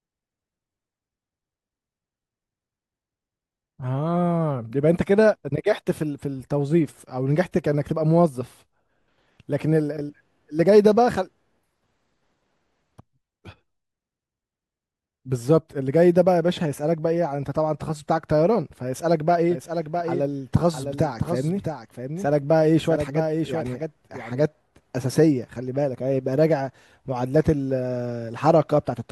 اه يبقى انت كده نجحت في ال- في التوظيف او نجحت كأنك تبقى موظف لكن ال- ال- اللي جاي ده بقى بالظبط اللي جاي ده بقى يا باشا هيسألك بقى ايه على انت طبعا التخصص بتاعك طيران فهيسألك بقى ايه على التخصص بتاعك فاهمني يسألك بقى ايه شوية حاجات يعني حاجات أساسية خلي بالك يعني يبقى راجع معادلات ال- الحركة بتاعة